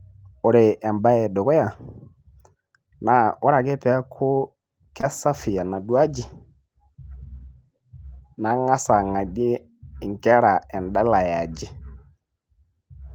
Ore embae eduuya naa ore ae peaku kesafi enaaduoo aji nangas angadie inkera endala eeaji